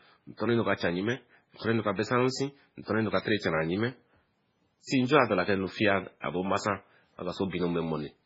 berenu ka chan yime, intoro enu ca besan nsee ntor enu ka tere channer yime. sinjo atelera bomasan be emoni